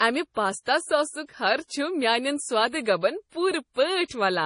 امہ پاستا ساسک ہَر چھ میٛانین سوادٕ گبن پوٗرٕ پٲٹھۍ ولان۔